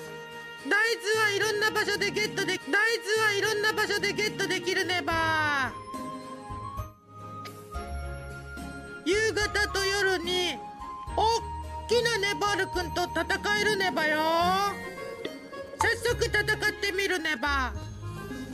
大豆はいろんな場所でゲットできるねば夕方と夜におっきなネバールくんと戦えるねばよ早速戦ってみるねば。